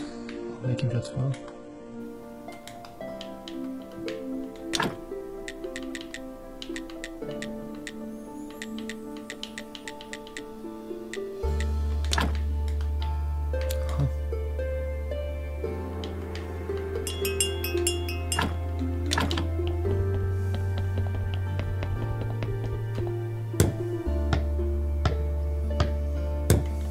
haben Platz für.